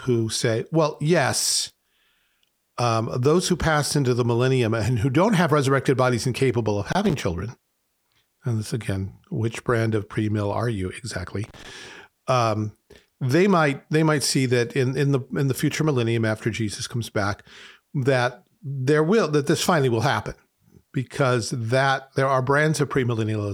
who say, "Well, yes." Um, those who pass into the millennium and who don't have resurrected bodies and capable of having children and this again, which brand of pre mill are you exactly? Um, they might they might see that in in the in the future millennium after Jesus comes back, that there will that this finally will happen, because that there are brands of premillennialism